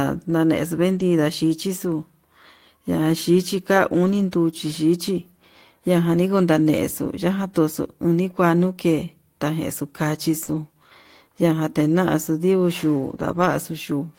nadexu vendida xhii chixuu ñaxhixika uni nduti xhichi ñajani nikuñanexu ya'á jantuxu uni kuano kii takexu kachixu ndaja tenaxu ndiku yunguu ndavaxu, yanatenaxu ndingu xuu ndavaxu chuu